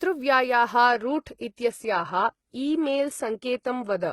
पितृव्यायाः Ruth इत्यस्याः ई मेल्.संकेतं वद ।